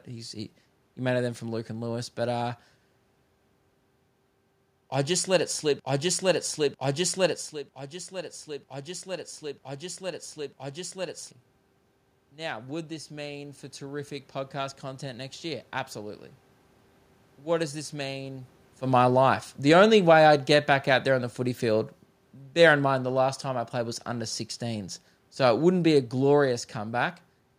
He's he, you may know them from Luke and Lewis, but uh, I just let it slip Now, would this mean for terrific podcast content next year? Absolutely. What does this mean for my life? The only way I'd get back out there on the footy field, bear in mind the last time I played was under 16s. So it wouldn't be a glorious comeback.